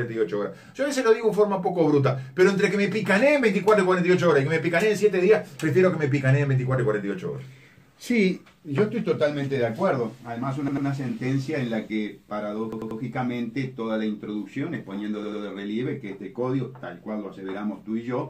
48 horas. Yo a veces lo digo en forma un poco bruta, pero entre que me picané en 24 y 48 horas y que me picané en 7 días, prefiero que me picané en 24 y 48 horas. Sí, yo estoy totalmente de acuerdo. Además, una sentencia en la que paradójicamente toda la introducción, exponiendo de relieve que este código, tal cual lo aseveramos tú y yo,